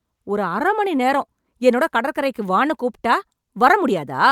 ஒரு அரை மணி நேரம் என்னோட கடற்கரைக்கு வான்னு கூப்பிட்டா வர முடியாதா?